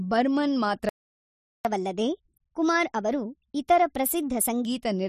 ಬರ್ಮನ್ ಮಾತ್ರವಲ್ಲದೆ, ಕುಮಾರ್ ಅವರು ಇತರ ಪ್ರಸಿದ್ಧ ಸಂಗೀತ